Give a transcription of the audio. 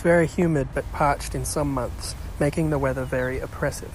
very humid but parched in some months, making the weather very oppressive.